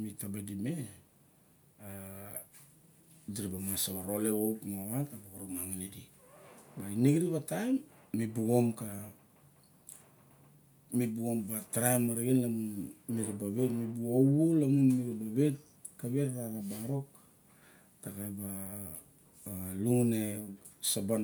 nu ta ba di ma a. Di ra ba mas a ralep auk moxa ta ba oromaxin idi. I ne kirip a taim mi bu om ka, mi bu om ka traim arixixn lamun ri ra ba wet a ka wei ra, ra barok toxa ba luxune saban